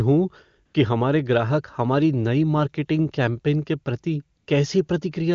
हूँ कि हमारे ग्राहक हमारी नई मार्केटिंग कैम्पेन के प्रति कैसी प्रतिक्रिया